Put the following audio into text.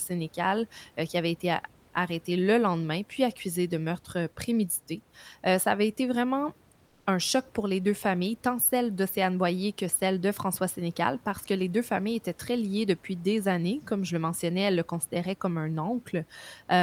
Sénécal, qui avait été arrêté le lendemain, puis accusé de meurtre prémédité. ça avait été vraiment un choc pour les deux familles, tant celle d'Océane Boyer que celle de François Sénécal, parce que les deux familles étaient très liées depuis des années. Comme je le mentionnais, elle le considérait comme un oncle.